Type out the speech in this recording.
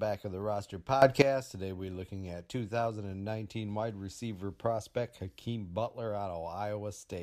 Back of the Roster podcast. Today we're looking at 2019 wide receiver prospect Hakeem Butler out of Iowa State.